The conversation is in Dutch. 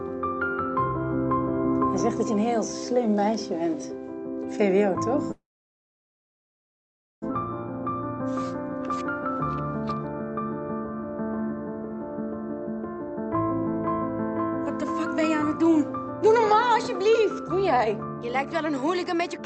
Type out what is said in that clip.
Hij zegt dat je een heel slim meisje bent. VWO, toch? doen? Doe normaal alsjeblieft. Doe jij. Je lijkt wel een hooligan met je